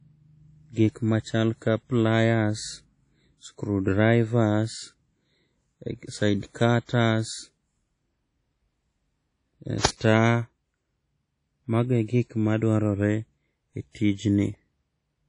Gik machal ka pliers, screw drivers, side cutters, star magi e gik madwarore e tijni.